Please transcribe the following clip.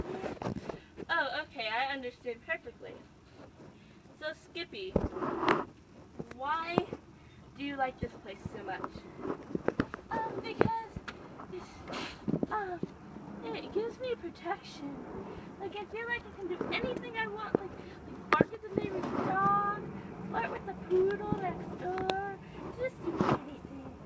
here. Oh, okay, I understood perfectly. So, Skippy, why do you like this place so much? gives me protection. Like, I feel like I can do anything I want. Like, like bark at the neighbor's dog, flirt with the poodle next door, just do anything.